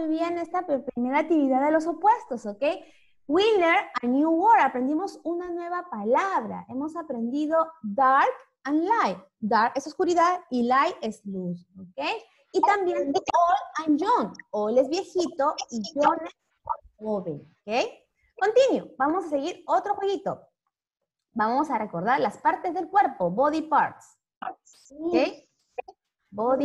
bien esta primera actividad de los opuestos, ¿ok? We a new word. Aprendimos una nueva palabra. Hemos aprendido dark and light. Dark es oscuridad y light es luz, ¿ok? Y también old and young. Old es viejito y young es joven, ¿ok? Continuo, vamos a seguir otro jueguito. Vamos a recordar las partes del cuerpo, body parts. Body